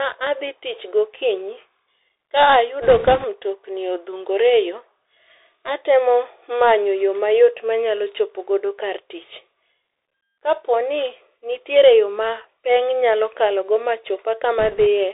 adhi tich gokinyi, ka ayudo ka mtokni odhungore e yoo atemo manyo yoo mayot manyalo chopo godo kar tich, Kaponi nitiere yoo ma peng nyalo kalogo machopa kama adhiye